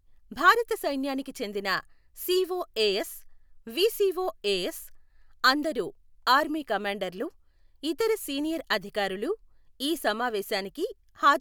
భారత సైన్యానికి చెందిన సిఒఎఎస్, విసిఒఎఎస్, అందరు ఆర్మీ కమాండర్లు, ఇతర సీనియర్ అధికారులు, ఈ సమావేశానికి